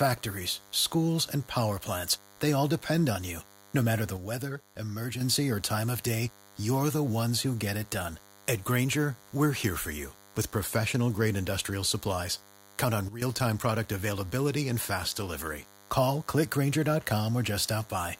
factories, schools, and power plants—they all depend on you. No matter the weather, emergency, or time of day, you're the ones who get it done. At Grainger, we're here for you with professional grade industrial supplies. Count on real time product availability and fast delivery. Call clickgrainger.com or just stop by.